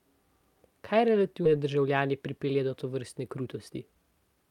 Kaj relativno državljane pripelje do tovrstne krutosti?